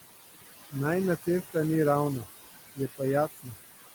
Najina cesta ni ravna, je pa jasna.